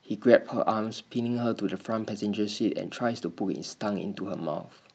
he grabbed her arms pinning her to the front passenger seat and tries to put his tongue into her mouth